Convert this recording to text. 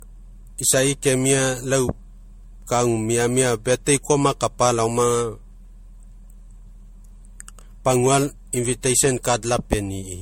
isai kemia, lau kagu miamia koa maka iaoma ga, pagua lapeni'i